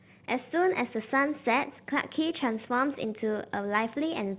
as soon as the sun sets Clarke Quay transforms into a lively and